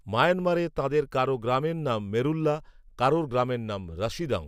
ময়ানমারে তাঁদের কারো গ্রামের নাম মেরুল্লা, কারো গ্রামের নাম রাসিদং